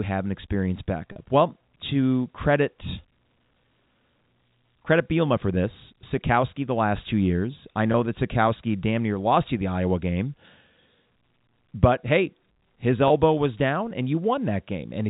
have an experienced backup. Well, to credit credit Bielema for this, Sitkowski the last two years. I know that Sitkowski damn near lost you the Iowa game, but hey, his elbow was down and you won that game. And